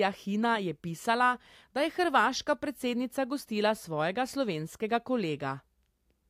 Hina je pisala, da je hrvaška predsednica gostila svojega slovenskega kolega.